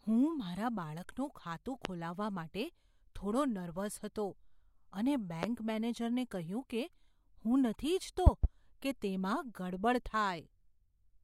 હું મારા બાળકનું ખાતું ખોલાવવા માટે થોડો નર્વસ હતો અને બેંક મેનેજરને કહ્યું કે હું નથી ઈચ્છતો કે તેમાં ગડબડ થાય.